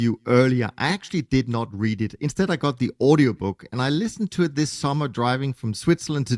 you earlier, I actually did not read it. Instead, I got the audiobook and I listened to it this summer driving from Switzerland to